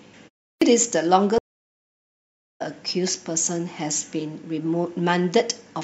it is the accuse person has been of